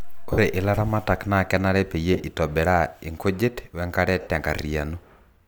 ore ilaramatak naa kenare peyie itobiraa inkujit wenkare te nkariyano